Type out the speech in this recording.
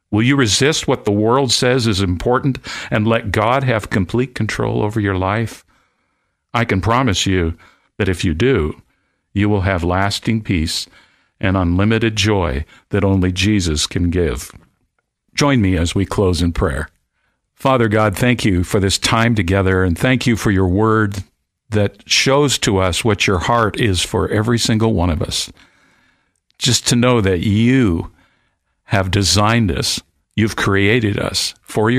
Will you resist what the world says is important and let God have complete control over your life? I can promise you that if you do, you will have lasting peace and unlimited joy that only Jesus can give. Join me as we close in prayer. Father God, thank you for this time together and thank you for your word that shows to us what your heart is for every single one of us. Just to know that you have designed us, you've created us for